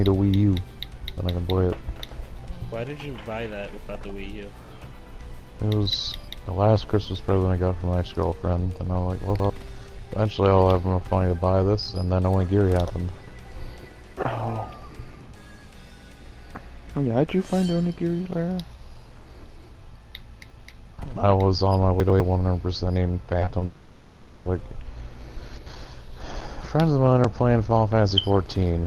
need a Wii U, and I can play it. Why did you buy that without the Wii U? It was the last Christmas present I got from my ex-girlfriend, and I was like, well, eventually I'll have enough money to buy this, and then Onigiri happened. Oh. Oh yeah, how'd you find Onigiri, Lara? I was on my way to 100%ing Phantom like, friends of mine are playing Final Fantasy 14.